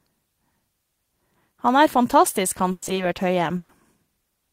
- Han er fantastisk, han Sivert Høyem.